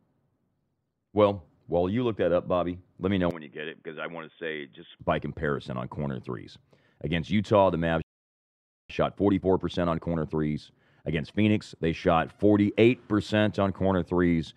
well, while you look that up, Bobby, let me know when you get it because I want to say just by comparison on corner threes. Against Utah, the Mavs shot 44% on corner threes. Against Phoenix, they shot 48% on corner threes.